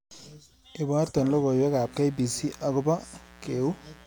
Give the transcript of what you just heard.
Iborte logoywekab k.b.c agoba keuu